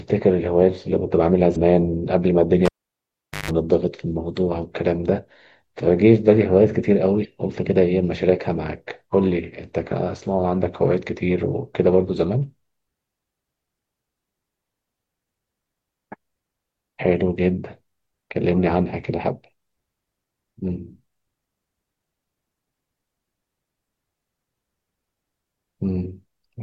بفتكر الهوايات اللي كنت بعملها زمان قبل ما الدنيا ونضغط في الموضوع والكلام ده فجه في بالي هوايات كتير قوي قلت كده ايه اما اشاركها معاك قول لي انت كان اسمع عندك هوايات كتير وكده برضو زمان حلو جدا كلمني عنها كده حبه مم. مم.